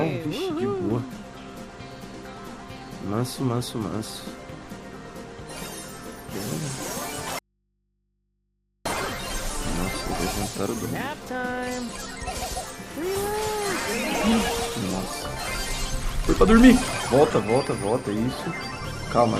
Vixe, de boa. Manso, manso, manso. Nossa, levantaram do Nossa. Foi pra dormir. Volta, volta, volta, isso. Calma,